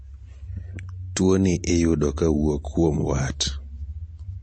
tuoni iyudo kawuok kuom wat